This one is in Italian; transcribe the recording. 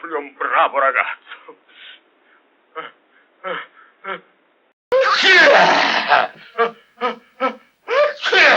un bravo ragazzo. Felicità!